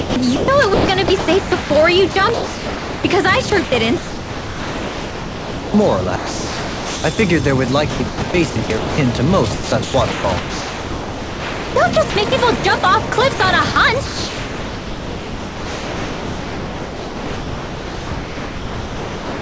Did you know it was gonna be safe before you jumped? Because I sure didn't. More or less. I figured there would likely be a basin here akin to most such waterfalls. Don't just make people jump off cliffs on a hunch!